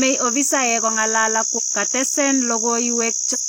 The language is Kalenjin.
opisaek kong'alal ak ,katees lokooyweek